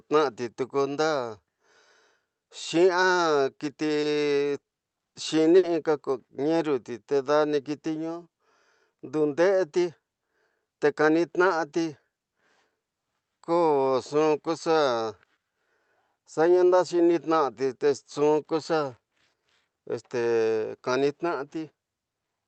ñu kunda piñati kiti xin, inka ku penut te dani kiti ñu ndue dent, te dani te ko uxu xa xaiña xinintati, te nxu ku xa kanitnati